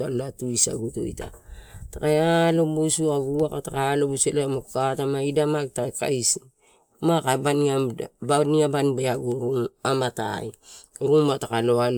elae tusaguto ita. Taka aiobusu agu uwaka ta alobusu elae maguka atae, ma ida mant kae kaisia, makae baniaba-nibe agu amatai ruma takalo